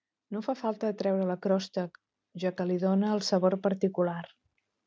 No fa falta treure la crosta, ja que li dóna el sabor particular.